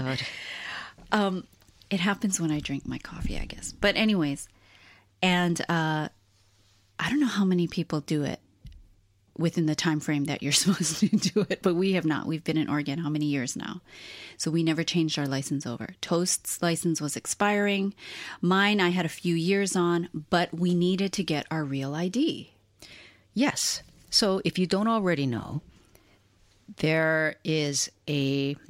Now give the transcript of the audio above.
episode? Um, it happens when I drink my coffee, I guess. But anyways, and uh, I don't know how many people do it within the time frame that you're supposed to do it, but we have not. We've been in Oregon how many years now? So we never changed our license over. Toast's license was expiring. Mine I had a few years on, but we needed to get our real ID. Yes. So if you don't already know, there is a